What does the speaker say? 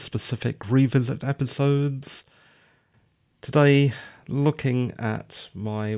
specific revisit episodes. Today, looking at my